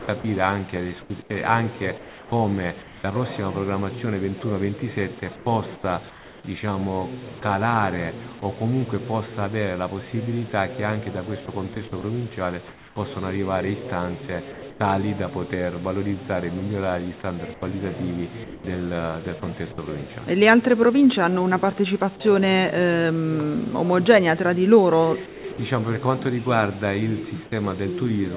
capire anche, eh, anche come la prossima programmazione 21-27 possa diciamo, calare o comunque possa avere la possibilità che anche da questo contesto provinciale possano arrivare istanze tali da poter valorizzare e migliorare gli standard qualitativi del, del contesto provinciale. E le altre province hanno una partecipazione ehm, omogenea tra di loro? Diciamo, per quanto riguarda il sistema del turismo